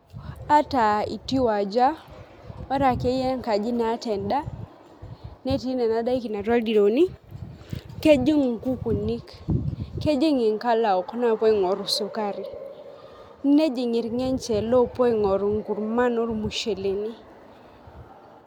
ata itii aja ore akeyie enkaji naata endaa netii nena daikin atua ildirooni, kejing nkukunik ,kenjing nkalaok napuo aingoru sukari ,nejing irgenje loopuo aingoru nkurman ormusheleni